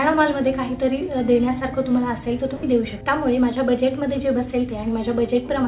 मालमध्ये काहीतरी देण्यासारखं तुम्हाला असेल तर तुम्ही देऊ शकता त्यामुळे माझ्या बजेटमध्ये जे बसेल ते आणि माझ्या बजेटप्रमाणे